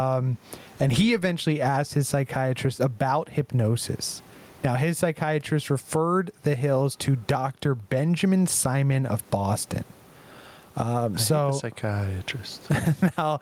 um, and he eventually asked his psychiatrist about hypnosis. Now, his psychiatrist referred the Hills to Dr. Benjamin Simon of Boston. Um, so, psychiatrist. now,